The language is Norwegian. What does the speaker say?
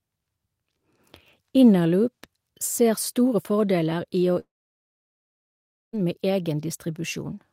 Innerloop ser store fordeler i å med egen distribusjon.